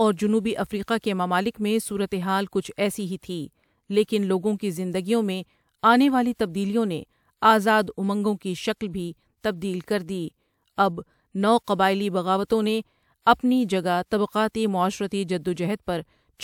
اور جنوبی افریقہ کے ممالک میں صورتحال کچھ ایسی ہی تھی لیکن لوگوں کی زندگیوں میں آنے والی تبدیلیوں نے آزاد امنگوں کی شکل بھی تبدیل کردی اب نو قبائلی بغاوتوں نے اپنی جگہ طبقاتی معاشرتی جدوجہد پر